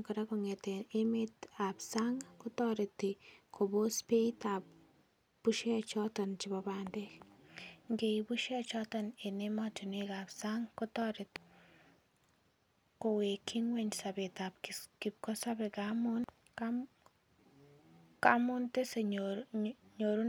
kora kong'eten emetab sang kotareti Kobos betab busiek choton chebo bandek , ingeib busiek choton en emotinuekab sang kotareti kowekyi nyuany sabetab kipkosobe,